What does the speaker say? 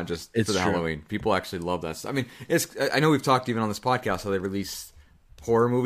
just it's for the true. Halloween. People actually love that. I mean, it's. I know we've talked even on this podcast how they release horror movies